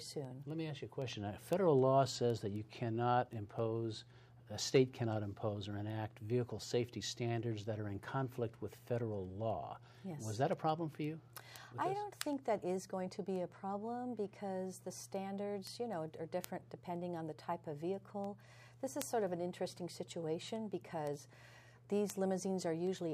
soon. Let me ask you a question. Uh, federal law says that you cannot impose a state cannot impose or enact vehicle safety standards that are in conflict with federal law. Yes. Was that a problem for you? I this? don't think that is going to be a problem because the standards, you know, are different depending on the type of vehicle. This is sort of an interesting situation because these limousines are usually